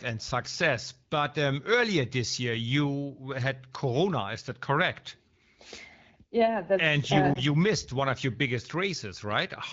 and success but um, earlier this year you had corona is that correct yeah and you uh, you missed one of your biggest races right how